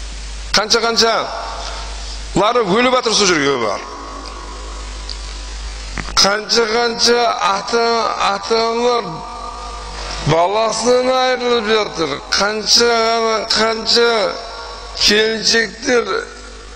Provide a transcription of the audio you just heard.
қанша қаншалары өліп жатыр сол жерге барып қанша қанша ата аналар баласынан айырылып жатыр қанша қанша келіншектер